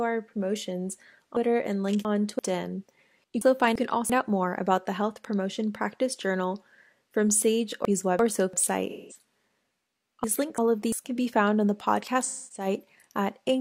our promotions on Twitter and LinkedIn. You can also find out more about the Health Promotion Practice Journal from Sage or SOPHE's websites. All of these links can be found on the podcast website at